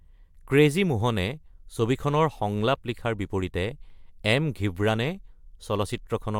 Crazy মোহনে ছবিখনৰ সংলাপ লিখাৰ বিপৰীতে এম. ঘিব্ৰানে চলচ্চিত্ৰখনৰ